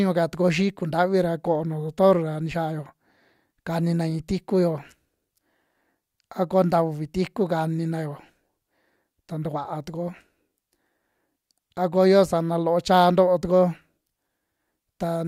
ka tukuyo xii iku ntavi ra koo nuju doctor ra, nixiao kanina iin tikuyo a ko nta uvi tiku kaninayo ta tukua'a tukuo, a ko yoo sana loo chaa nto tuku'o ta